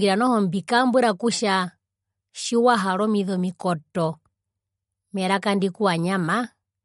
noho mbikambura kutja tjiwahara omize omikoto meraka ndi kuwanyama